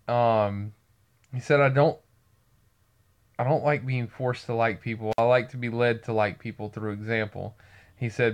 um, he said, I don't I don't like being forced to like people. I like to be led to like people through example, he said